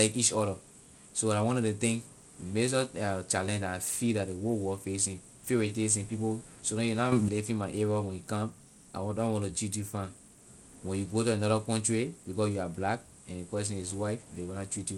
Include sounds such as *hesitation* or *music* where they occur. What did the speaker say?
like each other so la one nor ley thing major *hesitation* challenge that I feel la ley whole world facing favoritism so you na live in my area when you come I will na want to treat you fine when you go to another country because you are black and ley person is white ley will na treat you